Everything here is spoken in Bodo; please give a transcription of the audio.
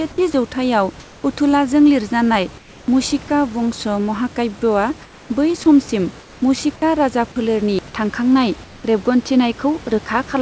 जिसेथि जौथाइआव अथुलाजों लिरजानाय मुशिका.वंश महाकाव्यआ, बै समसिम मुशिका राजा फोलेरनि थांखांनाय रेबगन्थिनायखौ रोखा खालामना